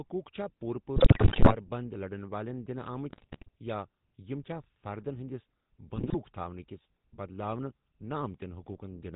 حقوٗق چھا پوٗرٕ پٲٹھۍ ہتھیار بند لَڑن والین دِنہٕ آمٕتۍ، یا یِم چھا فردن ہدِس بندوٗق تھونہٕ كِس بدلاونہٕ نہٕ آمتِین حقوٗقن دِنہٕ